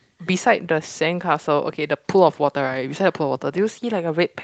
beside the sandcastle okay the pool of water right beside the pool of water do you see like a red